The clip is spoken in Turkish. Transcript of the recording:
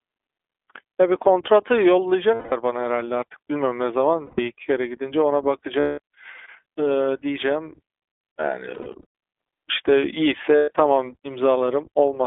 Ya bir kontratı yollayacaklar bana herhalde artık bilmiyorum ne zaman bir iki kere gidince ona bakacağım E, diyeceğim. Yani İşte iyiyse tamam imzalarım. Olmazsa